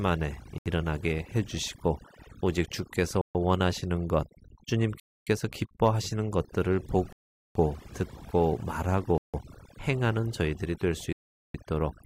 안에 일어나게 해주시고, 오직 주께서 원하시는 것, 주님께서 기뻐하시는 것들을 보고, 듣고, 말하고, 행하는 저희들이 될 수 있도록